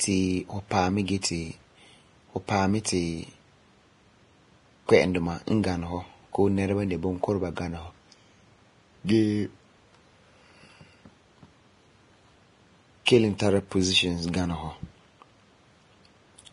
yeti fu paɛ ti kpɛ'ɛduma n gani fu koo nɛreba n de bunkureba gana fu.